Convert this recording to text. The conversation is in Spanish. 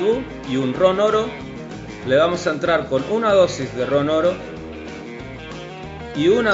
y un ron oro. Le vamos a entrar con una dosis de ron oro y una